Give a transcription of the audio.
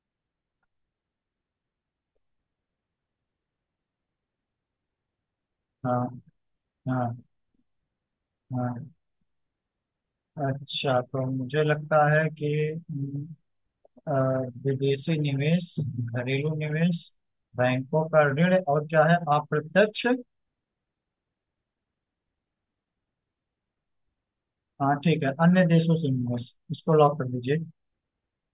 हाँ हाँ हाँ अच्छा तो मुझे लगता है कि हम्म, अ, विदेशी निवेश घरेलू निवेश बैंकों का ऋण और क्या है अप्रत्यक्ष हाँ ठीक है अन्य देशों से निवेश इसको लॉक कर दीजिए